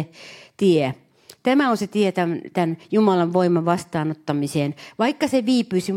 tie. Tämä on se tie tämän, tämän Jumalan voiman vastaanottamiseen, vaikka se viipyisi,